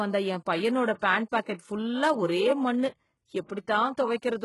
வந்த என் பையனோட பேண்ட் பாக்கெட் ஃபுல்லா ஒரே மண்ணு, எப்படி தான் துவைக்கிறதோ?